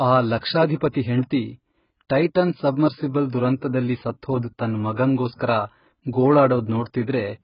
ಆ ಲಕ್ಷಾಧಿಪತಿ ಹೆಂಡ್ತಿ ಟೈಟಾನ್ ಸಬ್ಮರ್ಸಿಬಲ್ ದುರಂತ್ದಲ್ಲಿ ಸತ್ಹೋದ್ ತನ್ ಮಗಂಗೋಸ್ಕರ ಗೋಳಾಡೋದ್ ನೋಡ್ತಿದ್ರೆ